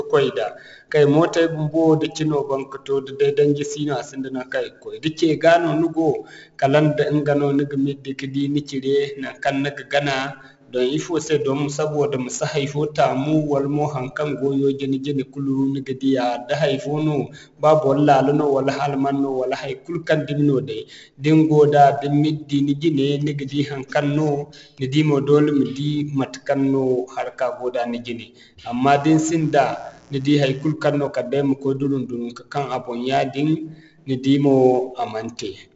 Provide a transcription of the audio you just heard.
goy da. Kay mootay bumbo da cino baŋ ka to da day daŋji si no a sinda naŋkaŋ i ga koy. Da ce ga no ni go, kala nda ɲga no ni ga middi ka di naŋkaŋ ni ga gana doŋ ifo se, doŋ sabida masi hay'fo taamu wala mo haŋkaŋ go yooje ni jine kulu ni ga diya da hay'fo no ba bor laalo no wala haikulu kaŋ dumi no day da ni go da, da ni middi ni jine ni ga di haŋkaŋ no ni di mo doole ma di matekaŋ no haaraka go da ni jine. Amma da ni sinda ni di haikulu kaŋ no kala day ma koy dulum-dulum ka kaŋ a boŋ yaadin, ni di mo a man te.